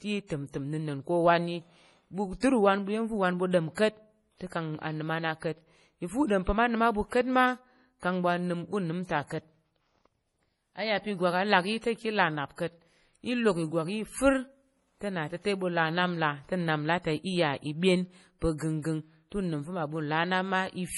te ntəm ntəm nna̱na̱n ko owan yi ɓu dər uwan ɓu iya̱m va uwan ɓu ɗom ka̱t te kang ma na ka̱t iva̱ ndom pa̱ ma nəm a ɓu ka̱t mma kang ɓa nəm unəm ta ka̱t iya pa̱ igwak alak yi te kang i là nnap ka̱t i lok ìgwak yi afər te nna ta te ɓu là nnap la te nnap là ta nya ibyen pa̱ ginging te nəm va̱ ma bu n là ana ma i